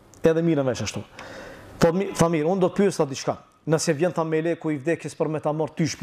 edhe mirën veç ashtu. Po mirë, unë do të pyes sa diçka, nëse vjen tha mele i vdekjes për me ta morë ty